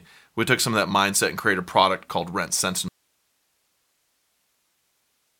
we took some of that mindset and created a product called Rent Sentinel,